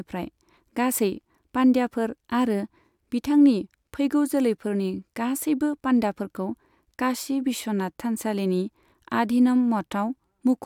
गासै पान्ड्याफोर आरो बिथांनि फैगौ जोलैफोरनि गासैबो पान्ड्याफोरखौ काशी बिश्वनाथ थानसालिनि आधीनम मठआव मुखुट